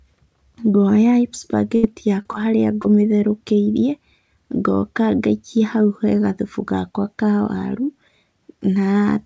ngoya sphagetti yakwa harĩa ngũmĩtherũkĩirie ngoka ngaikia hau he gathubu gakwa ka waru na